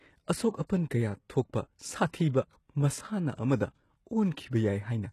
ꯑꯁꯣꯛ-ꯑꯄꯟ ꯀꯌꯥ ꯊꯣꯛꯄ ꯁꯥꯊꯤꯕ ꯃꯁꯥꯟꯅ ꯑꯃꯗ ꯑꯣꯟꯈꯤꯕ ꯌꯥꯏ ꯍꯥꯏꯅ